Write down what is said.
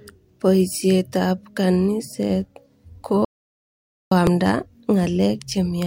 Poisyet ap kaniset ko koamnda ng'alek che